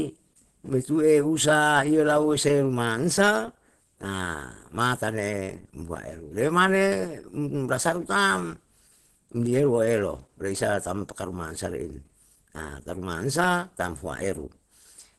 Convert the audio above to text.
me tuwe usa iyo lau se mansa matane umluaeru. Re mane um umrasau tam umliyeru waelo reisa tam pakaru mansa le eru. ta rumansa tam huaeru,